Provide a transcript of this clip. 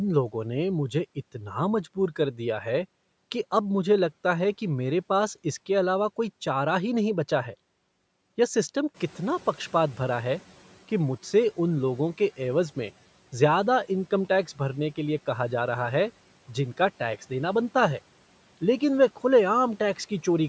इन लोगों ने मुझे इतना मजबूर कर दिया है कि अब मुझे लगता है कि मेरे पास इसके अलावा कोई चारा ही नहीं बचा है, यह सिस्टम कितना पक्षपात भरा है कि मुझसे उन लोगों के एवज़ में ज़्यादा इनकम टैक्स भरने के लिए कहा जा रहा है जिनका टैक्स देना बनता है, लेकिन वे खुलेआम टैक्स की चोरी